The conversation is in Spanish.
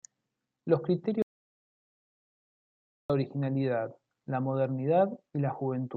Los criterios originalidad, la modernidad y la juventud.